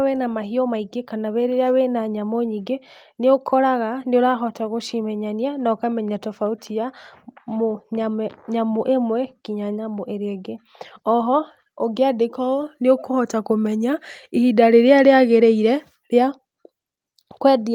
wĩna mahiũ maingĩ kana, rĩrĩa wĩna nyamũ nyingĩ nĩ ũkoraga nĩ ũrahota gũcimenyania na ũkamenya tofauti ya nyũ ĩmwe nginya ĩrĩa ĩngĩ, o ho ũngĩandĩka ũũ nĩ ũhota kũmenya ihinda rĩrĩa rĩa gĩarĩire rĩa kwendia